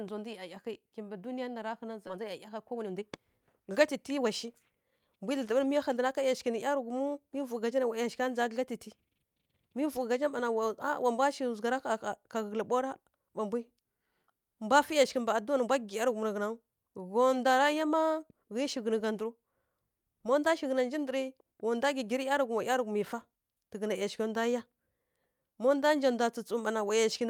nja nda iyayaghǝ kimɓǝ duniya na tǝraghǝ ghuma nja ndǝ iyayaghǝ ko wanǝ ndǝ gyatǝtǝ wa swǝ ghǝ dlǝdlǝɓǝ miya hadlǝn na yaughǝ nǝ ˈyaraghum mǝ vuw gha zanǝ wa yausgha baghǝrǝvǝ gyatǝtǝ mǝ vuw gha za a wa mbwa shǝ zana ka hǝli mɓǝra pa mbwǝ mbwa fǝ yausgh mɓǝ aduwa nǝ mbwa gǝgi ˈyaraghum tǝ ghǝngǝw hya nda yaa mma ghǝ shǝ ghǝnǝ nja ndǝr ma nda shǝ ghǝn nji ndǝr wa nda gǝgiri ˈyaraghum wa ˈyaraghum fa tǝghǝn yausgh nda yaa ma nda nja nda tsutsu ma wa yausghǝ nǝ